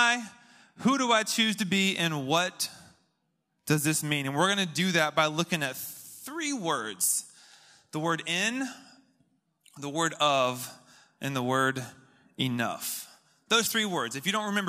I? Who do I choose to be? And what does this mean? And we're going to do that by looking at three words the word in, the word of, and the word enough. Those three words. If you don't remember